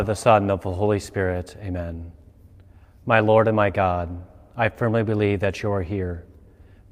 the Son, and of the Holy Spirit. Amen. My Lord and my God, I firmly believe that you are here,